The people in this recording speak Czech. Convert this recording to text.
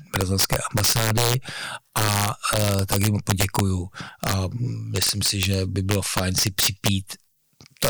brazilské ambasády a e, tak jim poděkuju. A myslím si, že by bylo fajn si připít to